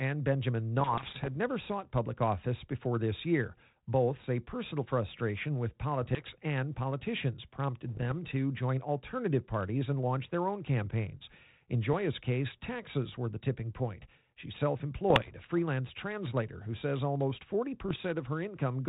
and Benjamin Nofs had never sought public office before this year. Both say personal frustration with politics and politicians prompted them to join alternative parties and launch their own campaigns. In Gioia's case, taxes were the tipping point. She's self employed, a freelance translator who says almost 40% of her income